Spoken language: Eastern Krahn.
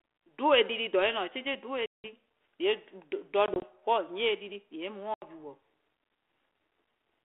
'dhu-dih-eh dii-deh+ :dh a eh :ne-dih-a 'cheh, 'cheh 'dhu-dih-eh dii-deh+, :yee' :dha :due' 'do :wor :on 'nyi-dih-eh dii-deh+ :yee' eh mu yubo: